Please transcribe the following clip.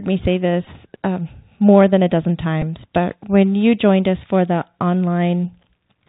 me say this um, more than a dozen times, but when you joined us for the online